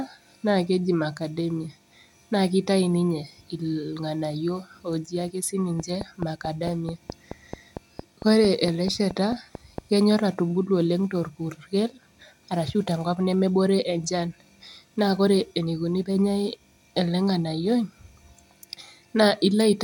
naa keji macadamia naa kitai ninye ilng'anayio oji ake sininche macadamia ore ele shata kenyorr atubulu oleng torpurkel arashu tenkop nemebore enchan naa kore eneikoni penyae ele ng'anayioi naa ilo